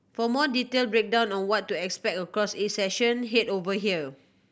for more detailed breakdown of what to expect across each session head over here